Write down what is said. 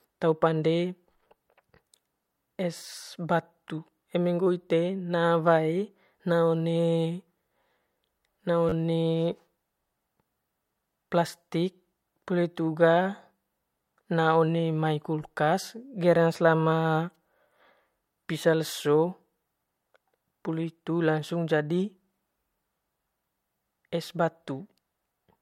te pande es batu eme ngoo ite na wae one one one platik poli hitu ga na one mai kulkas gereng selama pisa leso poli hitu langsung jadi es batu.